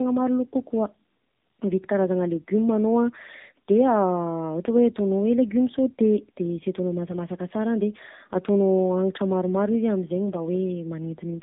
tegna maro loko kokoa. Mividy karazagna legioma anao a de ohatra ataonao hoe legioma sauté de sy ataonao masamasaka sara de ataonao hagnitra maromaro izy a am'zainy mba hoe manintonintona